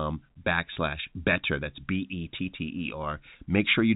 backslash better. That's B E T T E R. Make sure you